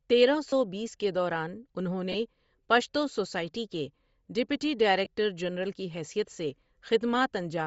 تیرہ سو بیس کے دوران ، انہوں نے پشتو سوسائٹی کے ڈپٹی ڈائریکٹر جنرل کی حیثیت سے خدمات انجام